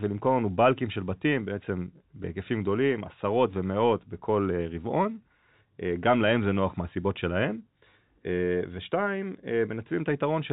ולמכור לנו בלקים של בתים בעצם בהיקפים גדולים, עשרות ומאות בכל רבעון. גם להם זה נוח מהסיבות שלהם. אה, ושתיים, אה, מנצלים את היתרון